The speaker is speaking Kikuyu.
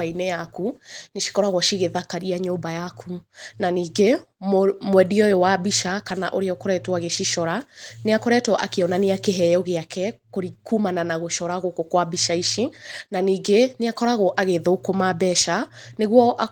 nyũmba-inĩ yaku, nĩ cikoragwo cigĩthakaria nyũmba yaku. Na ningĩ, mwendia ũyũ wa mbica kana ũrĩa ũkoretwo agĩcicora nĩ akoretwo akĩonania kĩheo gĩake kumana na gũcora gũkũ kwa mbica ici, na ningĩ nĩ akoragwo agĩthũkũma mbeca nĩ guo